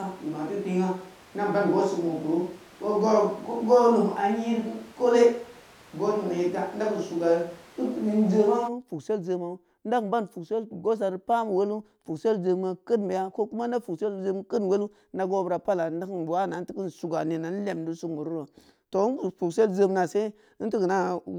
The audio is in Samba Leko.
i ma teu kping’a ina ban goh sugn be keu kuru ko goh-ko goh lum an in iru geu koole goh ningne yedga ida kein suga teu in jema fugsel jem do i dau ban fugsel gohsaru pameu wolu fugsel jemdu kein beya ko kuma ida fugsel jem kedn wolu ida gohbeura pala dakin wana in teu kin suga nena in lemdu sugn be ru ro tooh fugsel jemna se in teu keu na a